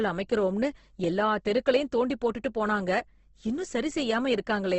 அமைக்கறோம்னு எல்லா தெருக்களையும் தோண்டிப் போட்டுட்டு போனாங்க... இன்னும் சரிசெய்யாம